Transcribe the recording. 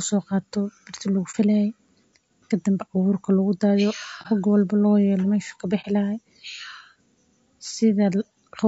so qato birti lagu falaye, kadanbe aburka lagu dathiyo, hog walbo lo yelo meshu ka bixi lahay, sitha